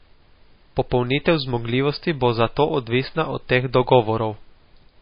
Popolnitev zmogljivosti bo zato odvisna od teh dogovorov.